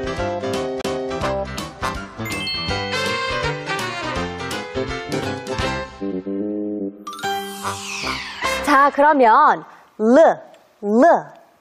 그러면 르, 르,